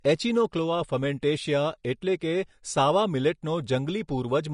echinochloa frumentacea એટલે કે સાવા મીલેટનો જંગલી પૂર્વજ